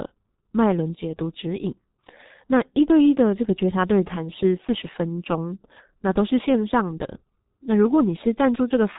脉轮解读指引。那一对一的这个觉察对谈是四十分钟，那都是线上的。那如果你是赞助这个方